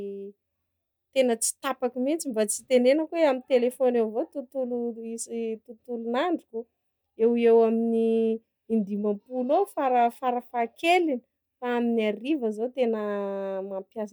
tena tsy tapaky mitsy mba tsy itenenenako hoe aminy telefôny avao tontolo roy isy- tontolon'androko, eo eo amin'ny in-dimampolo eo fara- farafahakeliny, fa amin'ny hariva zao tena mampiasa